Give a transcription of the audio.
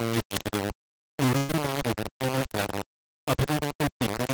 ജീവിതവും നിരന്തരമായ വിമർശനങ്ങളും കാരണം അഭിനേതാക്കൾ പിൻവലിയുന്നത്